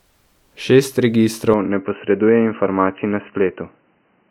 Šest registrov ne posreduje informacij na spletu.